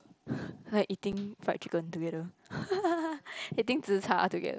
like eating fried chicken together eating zi-char together